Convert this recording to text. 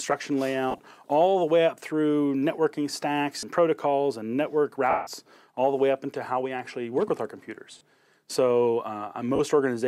instruction layout, all the way up through networking stacks and protocols and network routes, all the way up into how we actually work with our computers. So uh, uh most